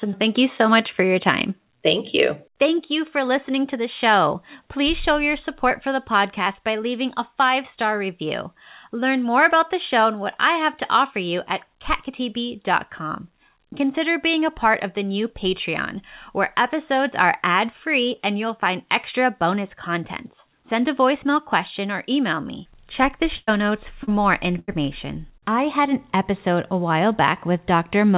Thank you so much for your time. Thank you. Thank you for listening to the show. Please show your support for the podcast by leaving a five star review. Learn more about the show and what I have to offer you at katkhatibi.com. Consider being a part of the new Patreon, where episodes are ad free and you'll find extra bonus content. Send a voicemail question or email me. Check the show notes for more information. I had an episode a while back with Dr.